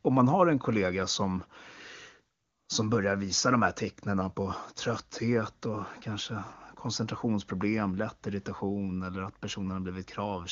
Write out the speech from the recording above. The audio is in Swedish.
om man har en kollega som som börjar visa de här tecknen på trötthet och kanske koncentrationsproblem, lätt irritation eller att personen har blivit